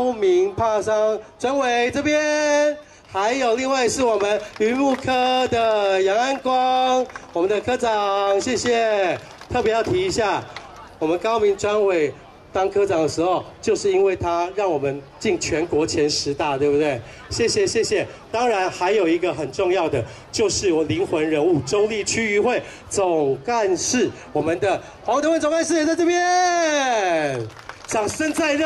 明帕桑村委这边，还有另外是我们云雾科的杨安光，我们的科长，谢谢。特别要提一下，我们高明专委。当科长的时候，就是因为他让我们进全国前十大，对不对？谢谢谢谢。当然还有一个很重要的，就是我灵魂人物中立区议会总干事，我们的黄德文总干事也在这边，掌声再热